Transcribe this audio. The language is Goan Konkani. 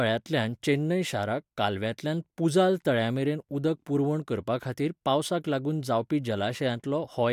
तळ्यांतल्यान चेन्नई शाराक कालव्यांतल्यान पुझाल तळ्यामेरेन उदक पुरवण करपाखातीर पावसाक लागून जावपी जलाशयांतलो हो